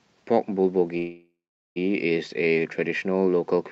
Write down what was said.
Pork Bulgogi is a Traditional Local